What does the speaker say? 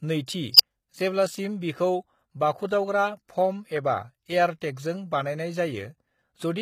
"नैथि, जेब्लासिम बिखौ बाखुदावग्रा फ'म एबा एयार टेंकजों बानायनाय जायो, जदि